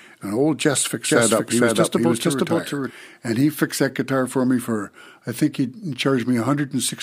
and old Jess fixed that up. He was just about to retire, and he fixed that guitar for me for I think he charged me 160